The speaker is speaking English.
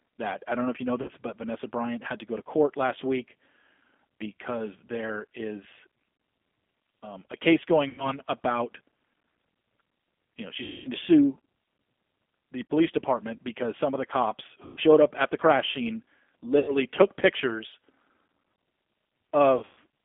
that I don't know if you know this, but Vanessa Bryant had to go to court last week because there is um, a case going about, you know, she's to sue the police department because some of the cops showed up at the crash scene literally took pictures of